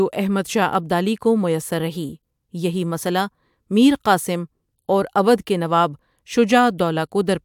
جو احمد شاہ ابدالی کو میسر رہی یہی مسلہ میر قاسم اور اودھ کے نواب شجاع الدولہ کو درپیش